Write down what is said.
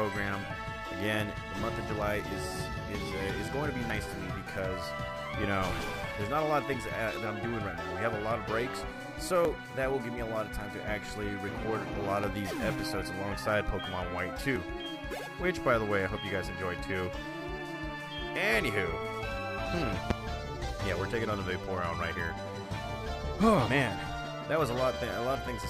program. Again, the month of July is is uh, is going to be nice to me because, you know, there's not a lot of things that I'm doing right now. We have a lot of breaks, so that will give me a lot of time to actually record a lot of these episodes alongside Pokemon White 2, which, by the way, I hope you guys enjoyed too. Anywho, hmm, yeah, we're taking on the Vaporeon right here. Oh man, that was a lot. a lot of things to